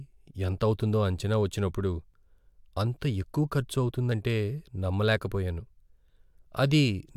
ఎంతవుతుందో అంచనా వచ్చినప్పుడు , అంత ఎక్కువ ఖర్చు అవుతుందంటే నమ్మలేకపోయాను. అది